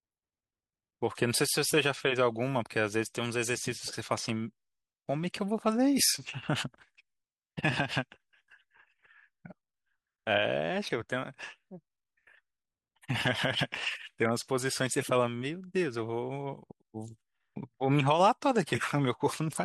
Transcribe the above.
Porque não sei se você já fez alguma, porque às vezes tem uns exercícios que você fala assim, como é que eu vou fazer isso? É, tipo, tem, uma- tem umas posições que você fala, meu Deus, eu vou, vou, vou me enrolar toda aqui, meu corpo não vai.